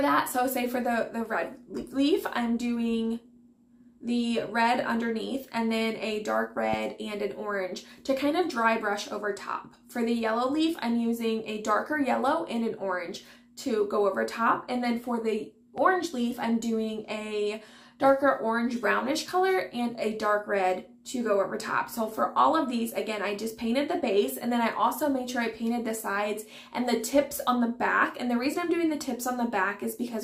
that, so say for the, the red leaf, I'm doing the red underneath and then a dark red and an orange to kind of dry brush over top. For the yellow leaf, I'm using a darker yellow and an orange to go over top. And then for the orange leaf, I'm doing a darker orange brownish color and a dark red to go over top. So for all of these, again, I just painted the base and then I also made sure I painted the sides and the tips on the back. And the reason I'm doing the tips on the back is because